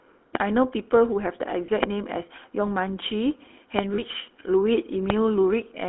I know people who have the exact name as Yong Mun Chee Heinrich Ludwig Emil Luering